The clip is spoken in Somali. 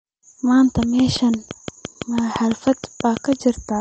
maanta meesheenii ma xaflad baa ka jirta